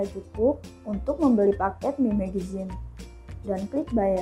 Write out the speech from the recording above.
cukup untuk membeli paket Mi Magazine. Dan klik bayar.